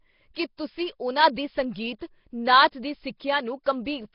ਕੀ ਤੁਸੀਂ ਉਨ੍ਹਾਂ ਦੀ ਸੰਗੀਤ, ਨਾਚ ਦੀ ਸਿੱਖਿਆ ਨੂੰ ਗੰਭੀਰਤਾ